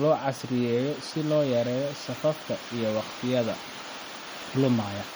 loo casriyeeyo si loo yareeyo safafka iyo waqtiga lumaya.